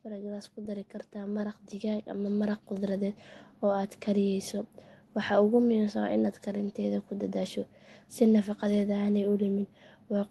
asparagus ku dari kartaa maraq digaag ama maraq khudradeed oo aad kariyeyso. Waxa ugu muhiimsan waa inaad karinteeeda ku dadaasho si nafaqadeeda aanay u lumin. Waa